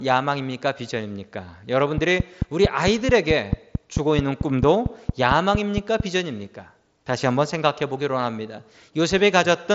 야망입니까? 비전입니까? 여러분들이 우리 아이들에게 주고 있는 꿈도 야망입니까? 비전입니까? 다시 한번 생각해 보기로 합니다. 요셉이 가졌던